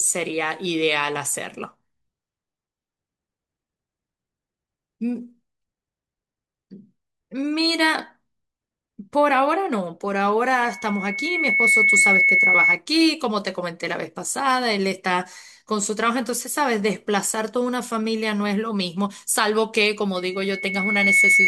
sería ideal hacerlo. M- Mira. Por ahora no, por ahora estamos aquí, mi esposo tú sabes que trabaja aquí, como te comenté la vez pasada, él está con su trabajo, entonces sabes, desplazar toda una familia no es lo mismo, salvo que, como digo yo, tengas una necesidad